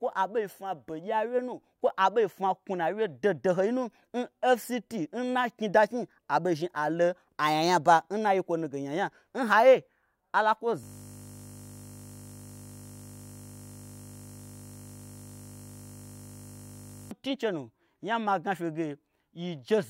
kwo aɓei fwna begyi awyenu kwo aɓei fwna knwu nu awye doho dohoi nu n fct nna knyi da knyi aɓei zhni alo anyanya ba nna yikwonu nyanya nhaiye alakwo ze N tun chenu nya magna fyege yijezeɓe